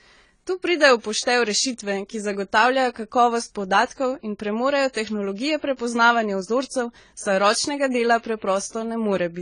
Tu pridejo v poštev rešitve, ki zagotavljajo kakovost podatkov in premorejo tehnologije prepoznavanja vzorcev, saj ročnega dela preprosto ne more